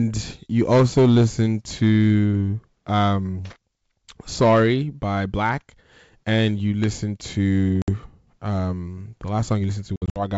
you also listened to um, Sorry by Black, and you listened to um, the last song you listened to was Raga